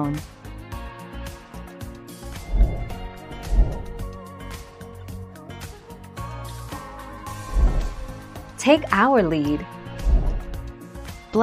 Take our lead.